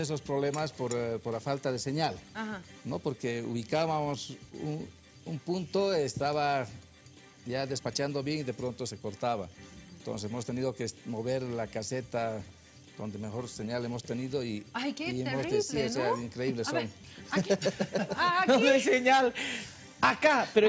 esos problemas por, eh, por la falta de señal, Ajá. ¿no? Porque ubicábamos un, punto, estaba ya despachando bien y de pronto se cortaba. Entonces hemos tenido que mover la caseta donde mejor señal hemos tenido y... ¡Ay, qué hemos, increíble son. Ah, señal acá, pero